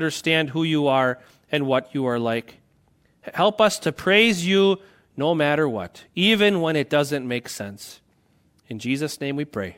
understand who you are and what you are like. Help us to praise you no matter what, even when it doesn't make sense. In Jesus' name we pray.